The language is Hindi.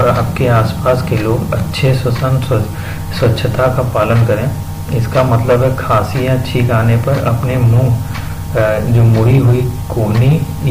आपके आसपास के लोग अच्छे श्वसन स्वच्छता का पालन करें इसका मतलब है खांसी या छींक आने पर अपने मुंह जो मुड़ी हुई कोहनी